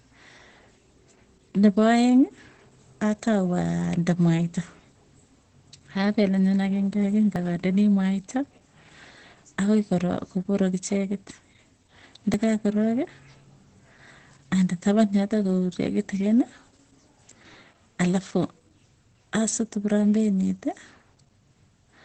nepo aeng, atau ande mwaita apel anyun agenge angenge akandei mwaita. Akoi koporok icheket ndakakoroki, ande tapan yotok kouryo kitikini, alafu asutu prambeniti